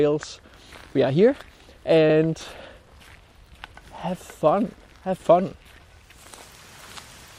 trails. We are here and have fun, have fun.